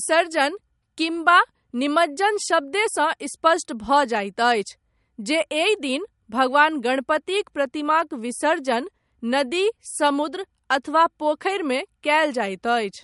विसर्जन' किम्बा 'निमज्जन' शब्देसँ, स्पष्ट भऽ जाइत अछि, जे एहि दिन, भगवान गणपतिक प्रतिमाक विसर्जन नदी, समुद्र अथवा पोखरिमे कयल जाइत अछि।